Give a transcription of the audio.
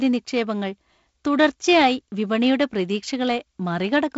നിക്ഷേപങ്ങൾ തുടർച്ചയായി വിപണിയുടെ പ്രതീക്ഷകളെ മറികടക്കുന്നു.